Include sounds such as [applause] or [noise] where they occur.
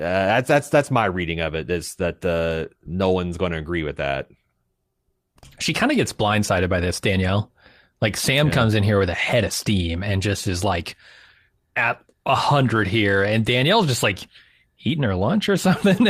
that's that's that's my reading of it is that uh, no one's going to agree with that. She kind of gets blindsided by this, Danielle like Sam yeah. comes in here with a head of steam and just is like at a hundred here, and Danielle's just like eating her lunch or [laughs] something,